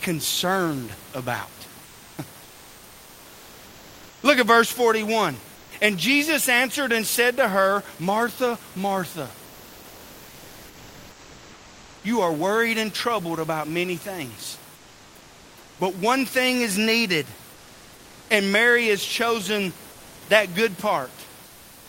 concerned about. Look at verse 41. And Jesus answered and said to her, Martha, Martha, you are worried and troubled about many things, but one thing is needed, and Mary has chosen that good part,